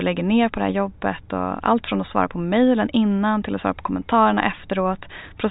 lägger ner på det här jobbet och allt från att svara på mejlen innan till att svara på kommentarerna efteråt.